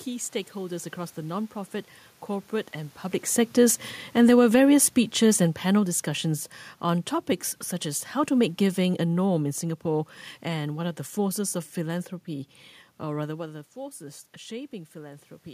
key stakeholders across the non-profit, corporate, and public sectors, and there were various speeches and panel discussions on topics such as how to make giving a norm in Singapore and what are the forces of philanthropy, or rather, what are the forces shaping philanthropy.